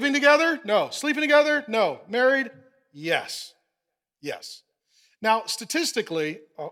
Living together? No. Sleeping together? No. Married? Yes. Yes. Now, statistically, I'll